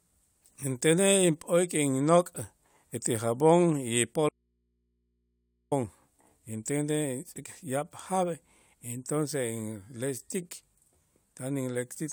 Intenej inp'o'ik innok' etel jabón y polvo jab'on intenej tz'äk yaab' jaab', entonces letz'tik tan inletz'ti